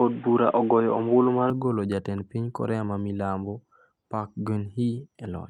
od bura ogoyo ombulu mar golo Jatend piny Korea ma milambo, Park Geun-hye, e loch